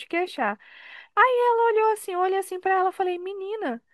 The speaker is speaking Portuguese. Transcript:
de queixar. Aí ela olhou assim, olhei assim pra ela, falei, menina,